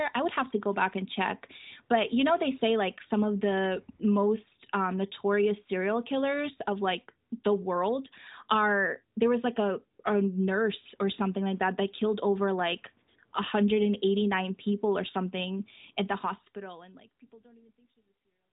I would have to go back and check. But you know, they say like some of the most um, notorious serial killers of like the world are there was like a, a nurse or something like that that killed over like 189 people or something at the hospital and like people don't even think she's a serial